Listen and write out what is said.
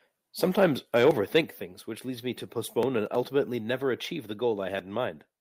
Sometimes I overthink things which leads me to postpone and ultimately never achieve the goal I had in mind.